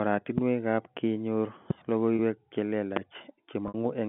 oratinkekab kinyor logoiwek chelelach chemongu eng